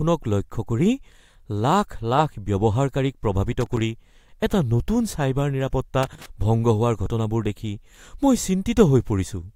ফোনক লক্ষ্য কৰি লাখ লাখ ব্যৱহাৰকাৰীক প্ৰভাৱিত কৰি এটা নতুন চাইবাৰ নিৰাপত্তা ভংগ হোৱাৰ ঘটনাবোৰ দেখি মই চিন্তিত হৈ পৰিছোঁ।